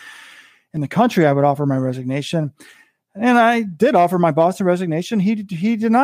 in the country i would offer my resignation and I did offer my Boston resignation. He he denied